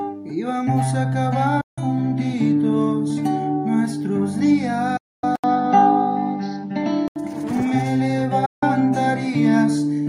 que íbamos a acabar juntitos nuestros días. que tú Me levantarías